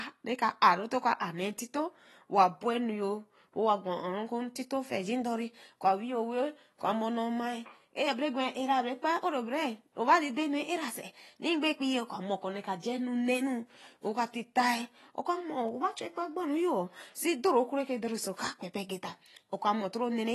reke ah ti to ka ae nee ntito owa bronu-ɛh wo gwa oh oku ntito ofiujii dor-ɛh oka weẽ owa oka mana-omal abre gwa ɛra abre kpa a oũii obere roba si dae nu ɛra regbo ɛkpii ka mo kɔ̃ne ka ja nu nee oka tita-ɛh aka mo ba chu ɛkpa ogburu si do oku redor oso oka ɛkpe ɛkpe ɛkpe gita oka mo oneeh